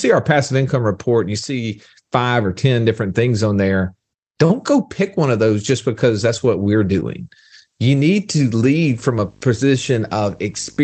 see our passive income report and you see five or 10 different things on there, don't go pick one of those just because that's what we're doing you need to lead from a position of experience